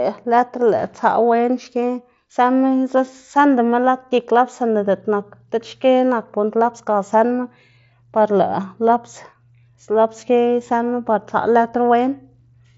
letr lëꞌ tsaꞌ wen xki sën sëndama lad gik laps sinda diꞌt nak diꞌt xki nak pund laps ga sënma, par lëꞌ laps lëꞌ laps xki sënma par tsaꞌ letr wen.